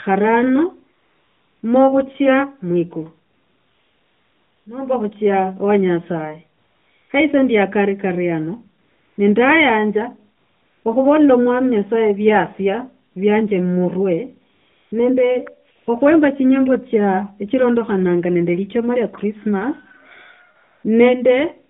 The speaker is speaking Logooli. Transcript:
karano. Mokhuchia mwiku, nomba khuchia wa nyasaye. Kha ise ndi akarikari hano, nendayanza, okhuvolila omwami nyasaye viasa, vyanje murwe nende okhwimba chinyimbo cha chilondekhananga nende lisomo lya krismas. Nende